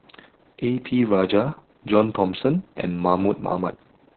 a P Rajah John Thomson and Mahmud Ahmad